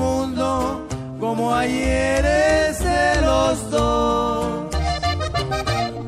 mundo como ayer es los dos.